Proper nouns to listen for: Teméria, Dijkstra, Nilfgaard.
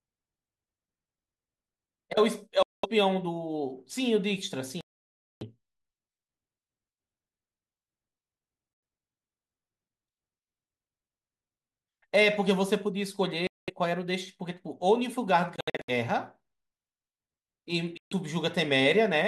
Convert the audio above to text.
É o, es- é espião do... Sim, o Dijkstra, sim, sim. É, porque você podia escolher qual era o destino, porque, tipo, ou Nilfgaard ganha a guerra e, subjuga Teméria, né?